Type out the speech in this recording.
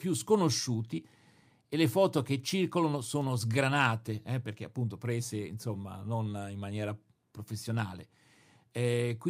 più sconosciuti e le foto che circolano sono sgranate, eh, perché appunto prese insomma non in maniera professionale. Eh,